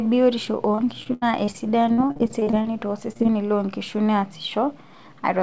biyotisho oonkishu naa esidano eseriani tooseseni loonkishu neasisho